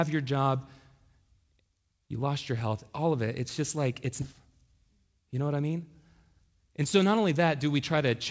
your job. You lost your health. All of it. It's just like, it's You know what I mean? And so, not only that, do we try to